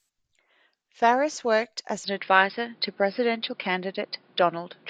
Phares worked as an advisor to presidential candidate Donald